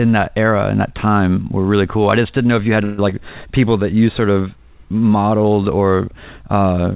in that era in that time were really cool. I just didn't know if you had like people that you sort of modeled or uh,